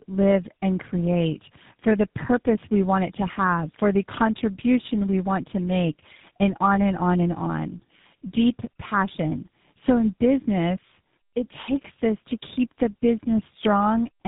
live and create, for the purpose we want it to have, for the contribution we want to make, and on and on and on. Deep passion. So in business, it takes this to keep the business strong